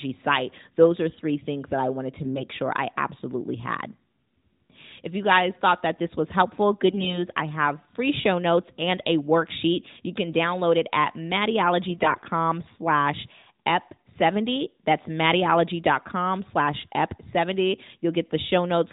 site, those are three things that I wanted to make sure I absolutely had. If you guys thought that this was helpful, good news. I have free show notes and a worksheet. You can download it at mattieologie.com slash EP70. That's mattieologie.com slash EP70. You'll get the show notes